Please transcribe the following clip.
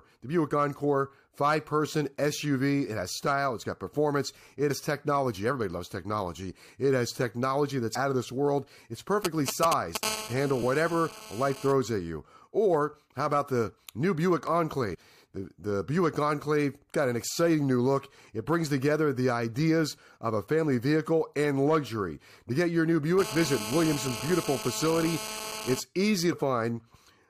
The Buick Encore, five person SUV. It has style, it's got performance, it has technology. Everybody loves technology. It has technology that's out of this world. It's perfectly sized to handle whatever life throws at you. Or, how about the new Buick Enclave? The, the Buick Enclave got an exciting new look. It brings together the ideas of a family vehicle and luxury. To get your new Buick, visit Williamson's beautiful facility. It's easy to find.